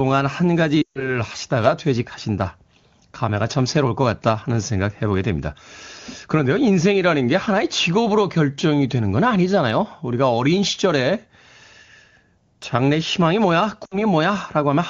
동안 한 가지 하시다가 퇴직하신다. 감회가 참 새로울 것 같다 하는 생각 해보게 됩니다. 그런데요, 인생이라는 게 하나의 직업으로 결정이 되는 건 아니잖아요. 우리가 어린 시절에 장래 희망이 뭐야? 꿈이 뭐야? 라고 하면